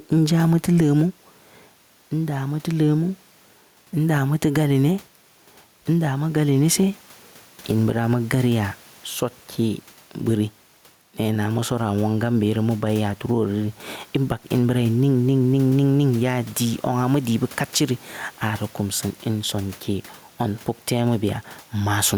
nja mu teu leumu, nda mu teu leumu, nda mu teu galeu ne, nda mu galeu ne seh, in beuraa mu garii ya sodke beu rii, nenaa mu soraa wong gam be ye rii mu bai yaa tu tuu woru ri rii, ii bag in beu rai ning-ning-ning, ya dii zong aah mu dii beu kadchi rii, aah rii kum siin in sonke zong puktemu beya, ma sunu,